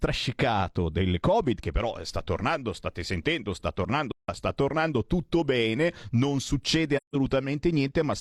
strascicato del covid che però eh, sta tornando state sentendo sta tornando ta- sta tornando tutto bene non succede assolutamente niente ma